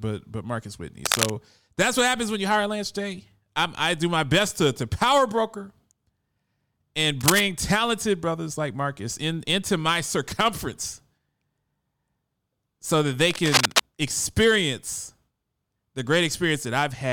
but but Marcus Whitney. So that's what happens when you hire Lance J. am I do my best to to power broker and bring talented brothers like Marcus in into my circumference so that they can experience the great experience that I've